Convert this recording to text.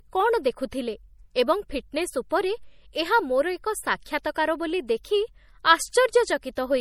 କ'ଣ ଦେଖୁଥିଲେ, ଏବଂ ଫିଟ୍‌ନେସ୍ ଉପରେ ଏହା ମୋର ଏକ ସାକ୍ଷାତ୍କାର ବୋଲି ଦେଖି ଆଶ୍ଚର୍ଯ୍ୟଚକିତ